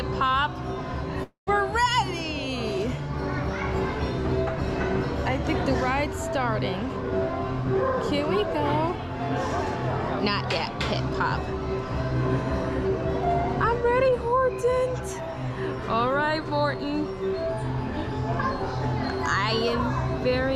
Pop? We're ready! I think the ride's starting. Can we go? Not yet, Pit Pop. Hi, Morton. I am very,